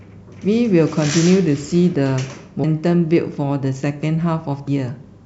we will continue to see the momentum build for the second half of year